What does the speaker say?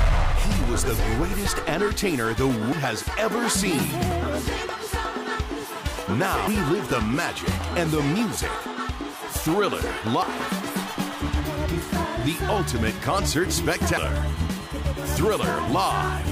is the greatest entertainer the world has ever seen. Now relive the magic and the music. Thriller Live. The ultimate concert spectacular. Thriller Live.